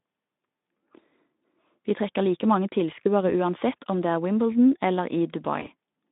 Vi trekker like mange tilskuere uansett om det er Wimbledon eller i Dubai.